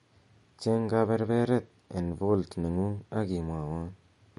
cheng' kaberberet en vault nengung' ak imwowon